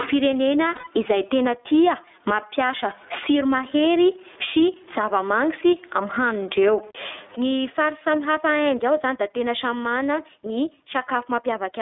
firenena izay tena tia mampiasa tsiro mahery sy zava-manitsy amin'ny hanindreo. Ny faritsy samihafa a Inde ao zao da samy mana ny sakafo mampiavaky